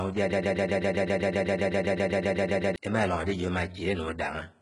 udiá adé éma elóngòde ejó ámá uélé enúng edángá.